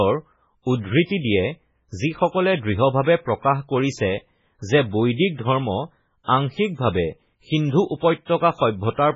উদ্ধৃতি দিয়ে, যিসকলে দৃঢ়ভাৱে প্ৰকাশ কৰিছে যে বৈদিক ধৰ্ম আংশিকভাৱে সিন্ধু উপত্যকা সভ্যতাৰ